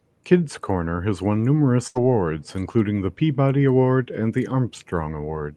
"Kids Corner" has won numerous awards, including the Peabody Award and the Armstrong Award.